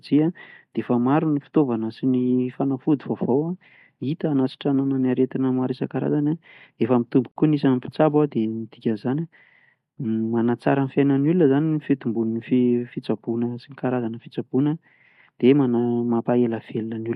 dia efa maro ny fitaovana sy ny fanafody vaovao hita hanasitranana aretina maro isankarazany an, efa mitombo koa ny isan'ny mpitsabo dia dikan'izany an manatsara ny fiainan'ny olona izany ny fitombohan'ny fitsaboana karazana fitsaboana dia mampa- ela velona ny